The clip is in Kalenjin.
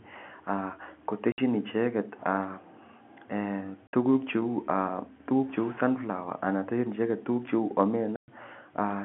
kotesyin icheget yuguk cheu sunflowe anan tesyin icheget tuguk cheu omena,